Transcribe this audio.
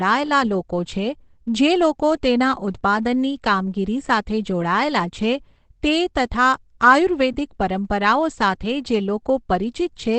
જોડાયેલા લોકો છે, જે લોકો તેના ઉત્પાદનની કામગીરી સાથે જોડાયેલા છે તે તથા આયુર્વેદિક પરંપરાઓ સાથે જે લોકો પરિચીત છે